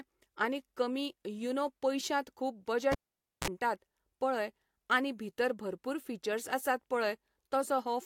आनी कमी you know पयश्यांत खूब बजट म्हणटात पळय आनी भितर भरपूर फिचर्स आसात पळय तसो हो